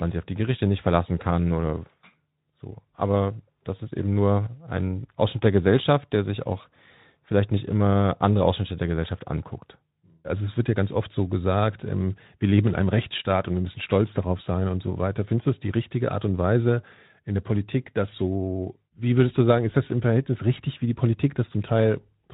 man sich auf die Gerichte nicht verlassen kann oder so. Aber das ist eben nur ein Ausschnitt der Gesellschaft, der sich auch vielleicht nicht immer andere Ausschnitte der Gesellschaft anguckt. Also es wird ja ganz oft so gesagt, ähm, wir leben in einem Rechtsstaat und wir müssen stolz darauf sein und so weiter. Findest du es die richtige Art und Weise in der Politik, das so, wie würdest du sagen, ist das im Verhältnis richtig, wie die Politik das zum Teil